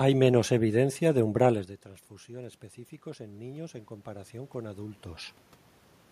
Hay menos evidencia de umbrales de transfusión específicos en niños en comparación con adultos.